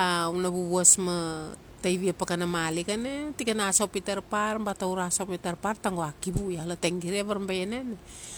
ba, una vuvuas ma, taivia pakana mal ika na, tikana sop itar par ba taura na tar par tago a kivu. Iau la te gire varbaiane na.